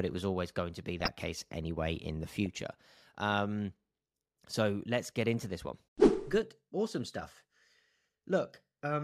it was always going to be that case anyway in the future. Um, so let's get into this one. Good. Awesome stuff. Look, um,